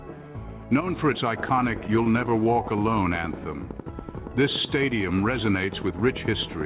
Known for its iconic You'll Never Walk Alone anthem, this stadium resonates with rich history and is a